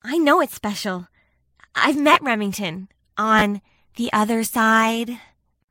I know it's special. I've met Remington on the other side.